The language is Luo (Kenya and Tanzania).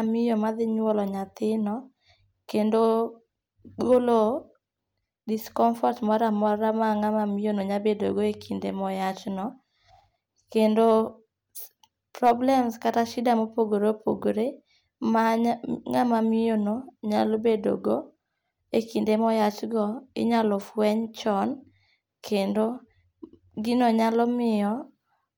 miyo madhi nyuolo nyathino. Kendo golo discomfort moro a mora ma ngama miyono nya bedo go e kinde ma oyachno. Kendo problems kata shida mopogore opogore ma ngáma miyono nyalo bedo go, e kinde ma oyach go, inyalo fueny chon. Kendo gino nyalo miyo,